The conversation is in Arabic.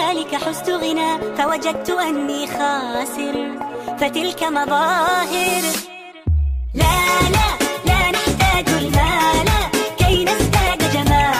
بذلك حزت غنى فوجدت أني خاسر فتلك مظاهر